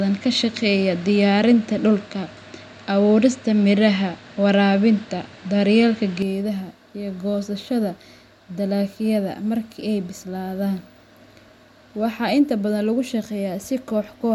badan ka shaqeeya diyaarinta dhulka, abuurista miraha, waraabinta, daryeelka geedaha iyo goosashada dalagyada marka ay bislaadaan. Waxaa inta badan lagu shaqeeyaa si koox koox